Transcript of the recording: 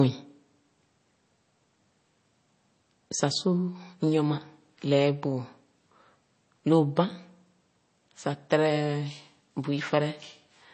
sah su yɔ’ma lɛɛ bu lō bān sah tere bu ifere